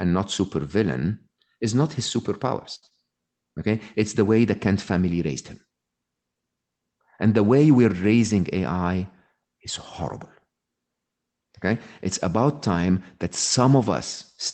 and not supervillain is not his superpowers. Okay? It's the way the Kent family raised him. And the way we're raising AI is horrible. Okay? It's about time that some of us